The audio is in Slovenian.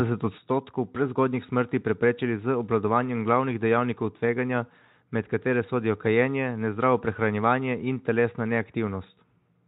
osemdeset odstotkov prezgodnjih smrti preprečili z obvladanjem glavnih dejavnikov tveganja, med katere sodijo kajenje, nezdravo prehranjevanje in telesna neaktivnost.